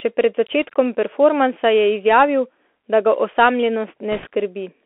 Še pred začetkom performansa je izjavil, da ga osamljenost ne skrbi.